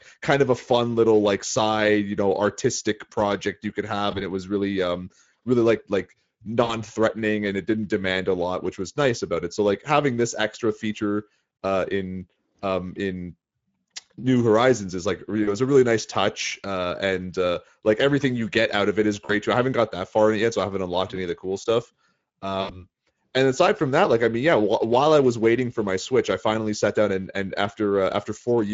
kind of a fun little like side you know artistic project you could have, and it was really um really like like non-threatening and it didn't demand a lot, which was nice about it. So like having this extra feature uh in um in New Horizons is like you it's a really nice touch, uh, and uh, like everything you get out of it is great too. I haven't got that far in it yet, so I haven't unlocked any of the cool stuff. Um, and aside from that, like I mean, yeah, w- while I was waiting for my Switch, I finally sat down and and after uh, after four